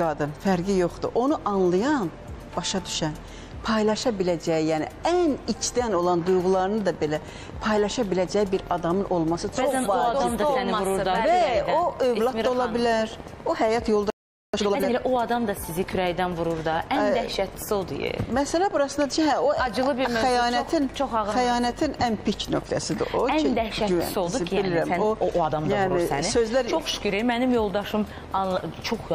qadın, fərqi yoxdur. Onu anlayan, başa düşən, paylaşa biləcəyi, yəni ən içdən olan duyğularını da belə paylaşa biləcəyi bir adamın olması çox vacibdir. Bəzən o adam da səni vurur da. Və o övlad da ola bilər. Xanım. O həyat yoldaşı da ola Bəzən bilər. Bəzən elə o adam da sizi kürəkdən vurur da. Ən ə, dəhşətlisi o deyir. Məsələ burasındadır ki, hə, o acılı bir mövzu. Xəyanətin, çox, çox ağır. Xəyanətin ən pik nöqtəsidir o ən ki. Ən dəhşətlisi oldu ki, yəni bilirəm, sən o, o adam da yəni, vurur səni. Sözlər... Çox şükür, e, mənim yoldaşım çox